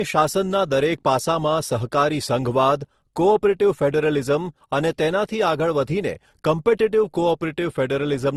શાસનના દરેક પાસામાં સહકારી સંઘવાદ, કૉ ઑપરેટિવ ફૅડરલિઝમ અને તેનાથી આગળ વધીને કમ્પિટિટિવ કૉઑપરેટિવ ફૅડરલિઝમના